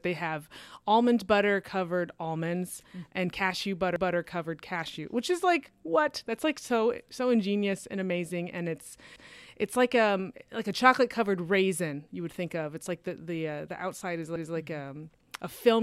they have almond butter covered almonds mm. and cashew butter covered cashew, which is like what? That's like so so ingenious and amazing, and it's it's like um like a chocolate covered raisin you would think of. It's like the the uh, the outside is like mm-hmm. um a filmy